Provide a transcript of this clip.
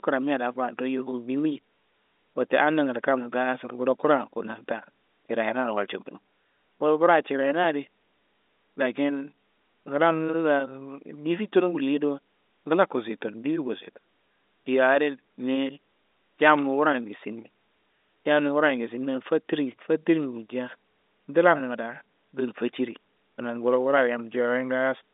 kramia daa fandun yufum bimi, wote adi nangando kamma ngaaso nguro kuran ku nanta cirayinaro walcu kurowo, nguro kura cirayina adi lakin difi tunu wulliyi do, ngla kosu ye tunu, difi kosu ye tunu, yowo adin niyi yamnum wuraá ngesinimi, yamnum wuraá ngesinimia fatirmi, fatirmi wulja, ndlamnumma daa dunum faciriyi. Kunaa nguro wuraaáro yamma jawoyiya ngaaso